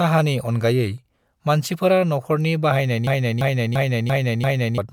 साहानि अनगायै, मानसिफोरा नखरनि बाहायनायनि आबाद